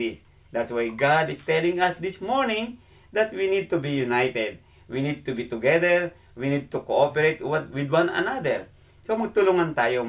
this. That's why God is telling us this morning that we need to be united. We need to be together. We need to cooperate with one another. So magtulungan tayo